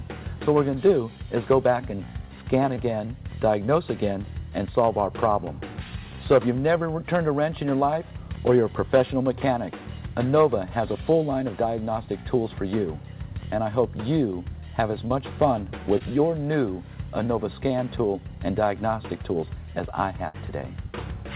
So what we're going to do is go back and scan again, diagnose again, and solve our problem. So if you've never turned a wrench in your life or you're a professional mechanic, Innova has a full line of diagnostic tools for you. And I hope you have as much fun with your new Innova scan tool and diagnostic tools as I have today.